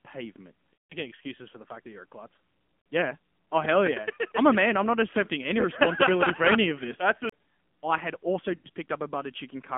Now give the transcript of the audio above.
pavement. Are making excuses for the fact that you're a klutz? Yeah. Oh, hell yeah. I'm a man. I'm not accepting any responsibility for any of this. That's the I had also just picked up a buttered chicken curry